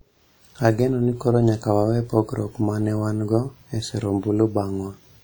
Ageno ni koro nyaka wawe pogruok ma ne wan-go e sero ombulu bang�wa